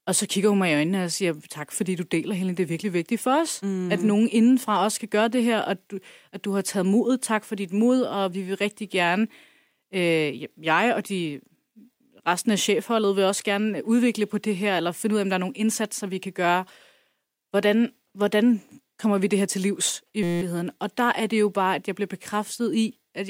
og så kigger hun mig i øjnene og siger, tak fordi du deler, Helene, det er virkelig vigtigt for os, mm. at nogen indenfra også skal gøre det her, og at du, at du har taget modet, tak for dit mod, og vi vil rigtig gerne, øh, jeg og de resten af chefholdet vil også gerne udvikle på det her, eller finde ud af, om der er nogle indsatser, vi kan gøre. Hvordan, hvordan kommer vi det her til livs i virkeligheden? Og der er det jo bare, at jeg bliver bekræftet i, at